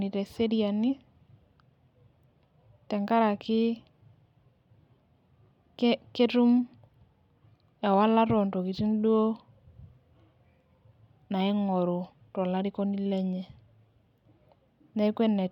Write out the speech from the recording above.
teseriani tenkaraki ketum ewalata ontokitin duoo naing'oru tolarikoni lenye, neeku